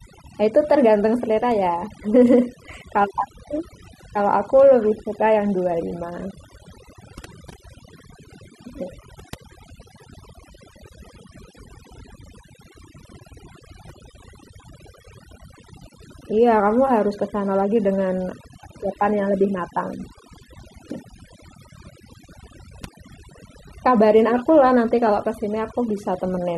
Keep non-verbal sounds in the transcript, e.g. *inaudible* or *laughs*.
nah, itu tergantung selera ya *laughs* kalau aku kalau aku lebih suka yang 25 lima. iya kamu harus ke sana lagi dengan persiapan yang lebih matang Kabarin aku lah nanti kalau pas ini aku bisa temenin.